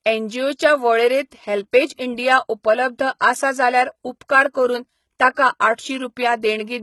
एनजीओच्या वळेरेंत HelpAge India उपलब्ध आसा जाल्यार उपकार करून ताका आठशीं रुपया देणगी